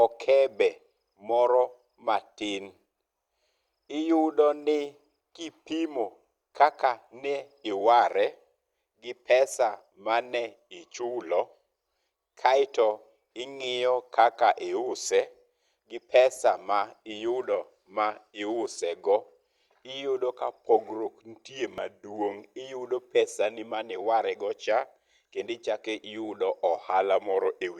okebe moro matin. Iyudo ni kipimo kaka ne iware gi pesa mane uchulo kaeto ing'iyo kaka iuse gi pesa ma iyudo ma iusego, iyudo ka pogruok nitie maduong'. Iyudo pesani mane iwarego cha kendo ichakiyudo ohala moro